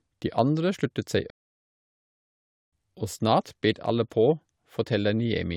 De andre sluttet seg og snart bet alle på, forteller Niemi.